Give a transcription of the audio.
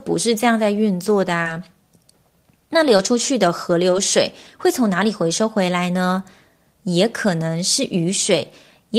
不是这样在运作的啊。那流出去的河流水会从哪里回收回来呢？也可能是雨水，也